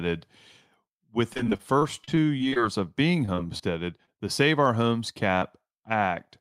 within the first 2 years of being homesteaded, the Save Our Homes cap act